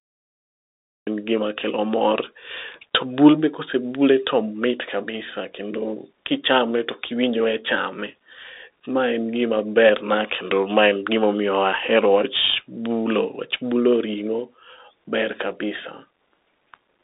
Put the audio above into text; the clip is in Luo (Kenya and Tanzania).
en gimakelo mor, to bul be kosebule to omit kabisa, kendo kichame to okiwinj we chame. Mae en gima berna kendo mae e gimomiyo ahero wach bulo wach bulo ring'o ber kabisa